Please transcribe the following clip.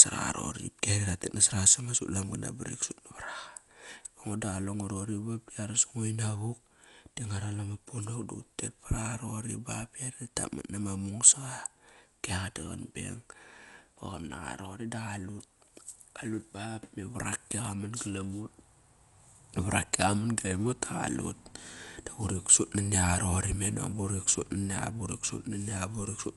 aqa roqori. Kiare ratet nasoraqa sama sut lamgana ba rik sut navar aqa. Ngo da qalengo roqori ba nakt ar sa ngo ina vuk da ngua ral ama ponok dut tet paraqa roqori ba ba yare rit tap mat nama mung saqa Ki qa da qan beng, qam naqa roqori da qalut kalut ba ba me varak ka man galam ut. Varatki qaman galam ut da qalut Urik sut nani aqa roqori, me nong, buri sut nani aqa, buri sut